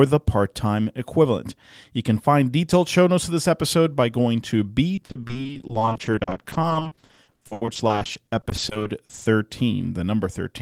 the part time equivalent. You can find detailed show notes of this episode by going to b2blauncher.com forward slash episode 13, the number 13.